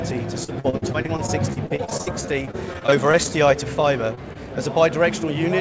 to support 2160p60 over SDI to fiber as a bidirectional unit,